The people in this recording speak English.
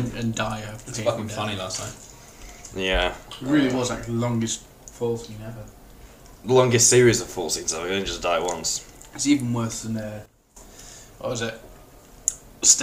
and, and die after It's fucking funny last time. Yeah. It really was like the longest fall scene ever. The longest series of fall scenes ever. We didn't just die once. It's even worse than, uh, what was it?